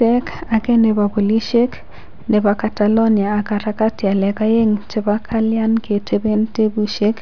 age nepo polishek nepo catalonia ak harakati alak aegn chepo kalian ketepen tepushek